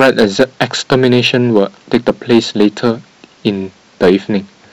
rat exert extermination will take the place later in the evening